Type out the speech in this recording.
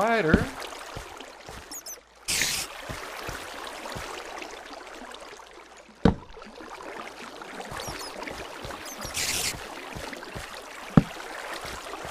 Spider.